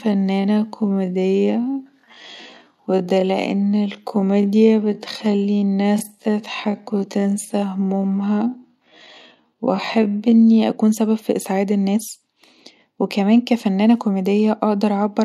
فنانه كوميديه وده لأن الكوميديا بتخلي الناس تضحك وتنسي همومها واحب اني اكون سبب في اسعاد الناس وكمان كفنانه كوميديه اقدر اعبر